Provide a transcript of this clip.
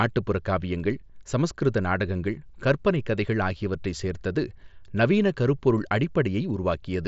நாட்டுப்புறக் காவியங்கள், சமஸ்கிருத நாடகங்கள், கற்பனைக் கதைகள் ஆகியவற்றைச் சேர்த்தது, நவீன கருப்பொருள் அடிப்படையை உருவாக்கியது.